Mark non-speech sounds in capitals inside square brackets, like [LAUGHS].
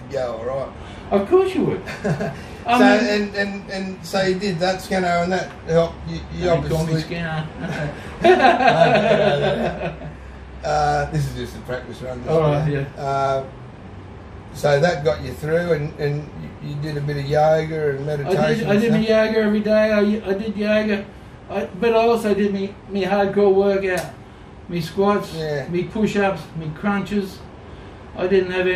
go all right. Of course you would. [LAUGHS] so and, and and so you did that Scanner and that helped you, you obviously. Scanner. [LAUGHS] [LAUGHS] uh, this is just a practice run. This all right, yeah. Uh, so that got you through, and, and you did a bit of yoga and meditation. I did, I did yoga every day. I, I did yoga, I, but I also did me, me hardcore workout, me squats, yeah. me push ups, me crunches. I didn't have any